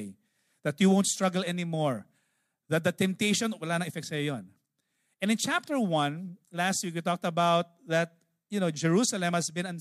day? That you won't struggle anymore. That the temptation, will na effect sa'yo And in chapter 1, last week we talked about that, you know, Jerusalem has been